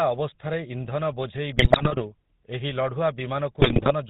ଅବସ୍ଥାରେ ଇନ୍ଧନ ବୋଝେଇ ବିମାନରୁ ଏହି ଲଢ଼ୁଆ ବିମାନକୁ ଇନ୍ଧନ